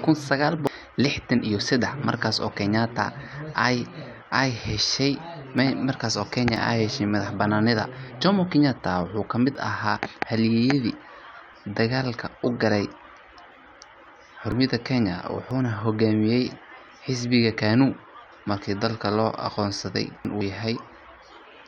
markii Kenya ay heshay madax-bannaanideeda. Jomo Kenyatta wuxuu ka mid ahaa halyeeyadii dagaalkii loogu jiray xorriyadda Kenya, wuxuuna hoggaaminayay xisbiga KANU . Markii dalka Kenya loo aqoonsaday inuu yahay